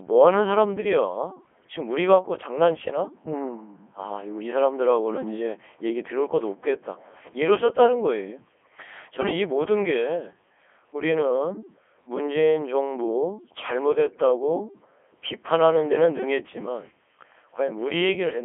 뭐 하는 사람들이야? 지금 우리 갖고 장난치나? 음. 아, 이거 이 사람들하고는 이제 얘기 들을 것도 없겠다. 이러셨다는 거예요. 저는 이 모든 게 우리는 문재인 정부 잘못했다고 비판하는 데는 능했지만 과연 우리 얘기를